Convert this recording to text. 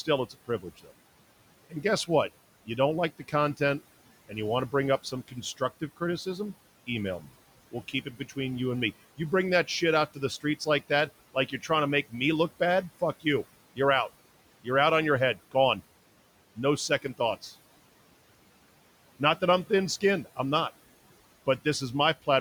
Still, it's a privilege, though. And guess what? you don't like the content and you want to bring up some constructive criticism, email me. We'll keep it between you and me. You bring that shit out to the streets like that, like you're trying to make me look bad, fuck you. You're out. You're out on your head. Gone. No second thoughts. Not that I'm thin skinned, I'm not. But this is my platform